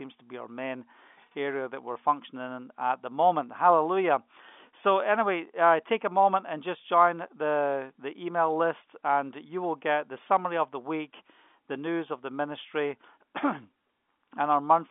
seems to be our main area that we're functioning in at the moment. Hallelujah. So, anyway, uh, take a moment and just join the, the email list, and you will get the summary of the week, the news of the ministry. and our monthly